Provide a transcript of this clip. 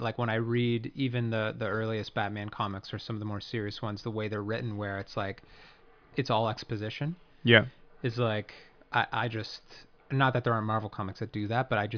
like when I read even the the earliest Batman comics or some of the more serious ones, the way they're written, where it's like it's all exposition. Yeah, is like I, I just not that there aren't Marvel comics that do that, but I just